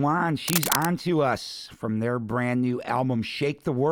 Swan, she's onto us from their brand new album, Shake the World.